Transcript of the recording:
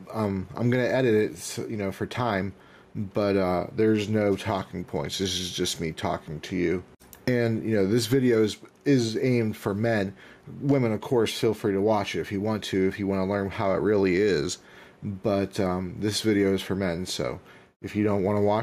Um, I'm going to edit it, you know, for time, but uh, there's no talking points. This is just me talking to you. And, you know, this video is, is aimed for men, women, of course, feel free to watch it if you want to, if you want to learn how it really is. But um, this video is for men, so if you don't want to watch